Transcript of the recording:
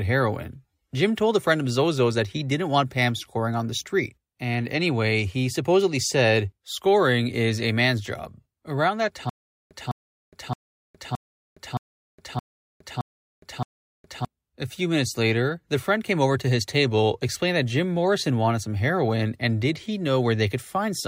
heroin. Jim told a friend of Zozo's that he didn't want Pam scoring on the street. And anyway, he supposedly said, scoring is a man's job. Around that time, A few minutes later, the friend came over to his table, explained that Jim Morrison wanted some heroin, and did he know where they could find